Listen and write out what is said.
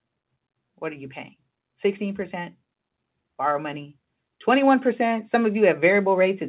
What are you paying? 16% borrow money, 21%. Some of you have variable rates at